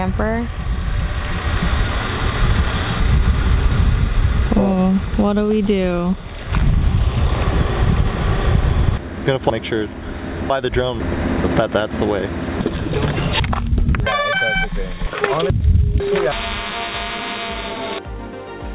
camper. Oh, what do we do? I'm gonna fly the drone, make sure that that's the way. Honestly,